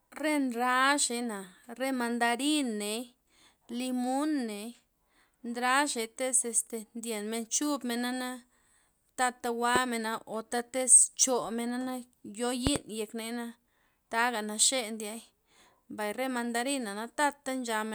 Re ndraxey'na, re mandariney, limuney, ndraxey tyz este ndyenmen chubmen'nana tata jwa'mena o tez chomena yo yi'n yekney'na taga naxe ndiay, mbay re mandarina tatey nchame'na